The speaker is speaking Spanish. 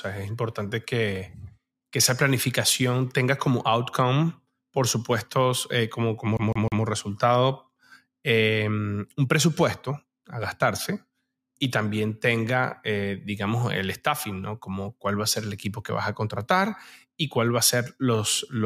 sea, es importante que, que esa planificación tenga como outcome, por supuesto, eh, como, como resultado, em, un presupuesto a gastarse y también tenga, eh, digamos, el staffing, ¿no? Como cuál va a ser el equipo que vas a contratar y cuál va a ser los, los